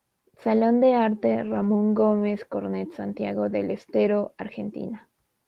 Salón de arte Ramón Gómez Cornet Santiago del Estero, Argentina.